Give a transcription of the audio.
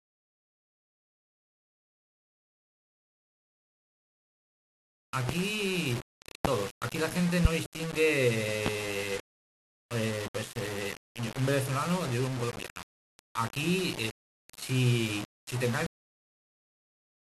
Aquí, eh, todos, aquí la gente no distingue eh, eh, pues, eh, un venezolano de un colombiano. Aquí, eh, si, si te caen